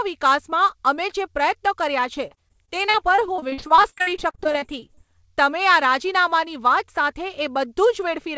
વિકાસમાં અમે જે પ્રયત્નો કર્યા છે તેના પર હું વિશ્વાસ કરી શકતો નથી, તમે આ રાજીનામાની વાત સાથે એ બધું જ વેડફી